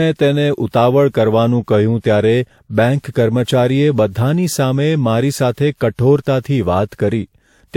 મેં તેને ઉતાવળ કરવાનું કહ્યું ત્યારે બેંક કર્મચારીએ બધાંની સામે મારી સાથે કઠોરતાથી વાત કરી